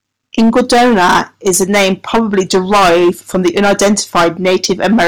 Inguadona is a name probably derived from an unidentified Native